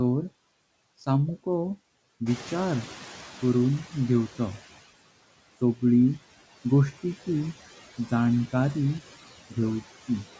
तोर संको विचार करून घेवचो सगळी गोष्टीची जाणकारी घेवनुच